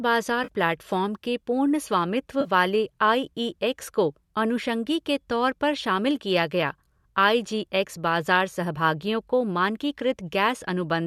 बाज़ार प्लैटफ़ॉर्म के पूर्ण स्वामित्व वाले आई ई एक्स को अनुषंगी के तौर पर शामिल किया गया, आई जी एक्स बाजार सहभागियों को मानकीकृत गैस अनुबंधों